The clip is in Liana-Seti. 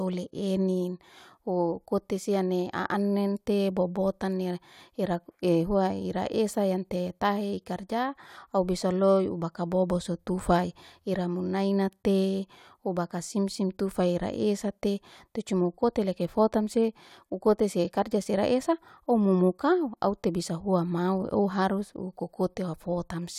tole ennin ho kote sian ne aan'nente bobotan nera irak ehua ira esa yang te tahe karja au bisa loe ubaka bobo sotufai ira munai na te ubaka sim sim tufai ira esa te te cuma kote le keifotam se u kota se karja sera esa omomu kau au tebisa hua mau o harus u kukote hafotam